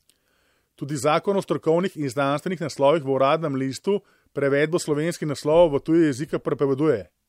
Tudi Zakon o strokovnih in znanstvenih naslovih v Uradnem listu prevedbo slovenskih naslovov v tuje jezike prepoveduje.